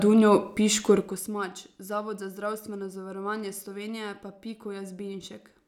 Dunjo Piškur Kosmač, Zavod za zdravstveno zavarovanje Slovenije pa Piko Jazbinšek.